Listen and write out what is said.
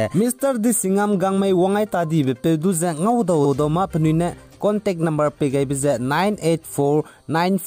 Mr. Disingam Gangmei Wangai Tadi be pedu ze ngau do do ma pnine contact number pe gai bize 9849473214